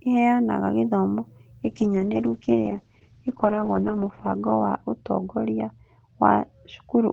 ĩheanaga gĩthomo gĩkinyanĩru kĩrĩa gĩkoragwo na mũbango wa ũtongoria wa cukuru